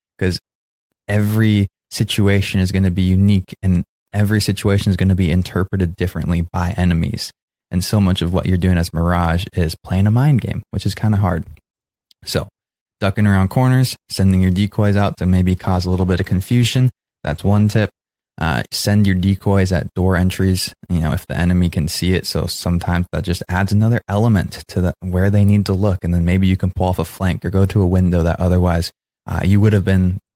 because every situation is going to be unique and every situation is going to be interpreted differently by enemies. And so much of what you're doing as Mirage is playing a mind game, which is kind of hard. So, ducking around corners, sending your decoys out to maybe cause a little bit of confusion. That's one tip. Uh, send your decoys at door entries, you know, if the enemy can see it. So sometimes that just adds another element to the, where they need to look. And then maybe you can pull off a flank or go to a window that otherwise uh, you would have been